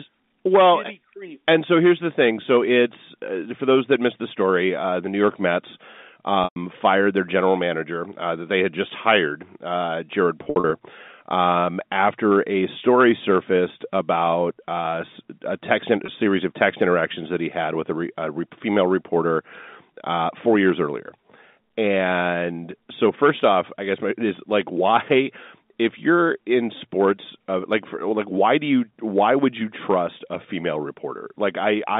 well and so here's the thing so it's uh, for those that missed the story uh, the new york mets um, fired their general manager uh, that they had just hired uh, jared porter um, after a story surfaced about uh, a text in- a series of text interactions that he had with a, re- a re- female reporter uh, four years earlier and so first off i guess my, is like why if you're in sports, uh, like for, like why do you why would you trust a female reporter? Like I I